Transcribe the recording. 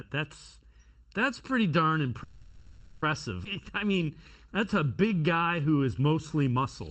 That's that's pretty darn impressive. I mean, that's a big guy who is mostly muscle,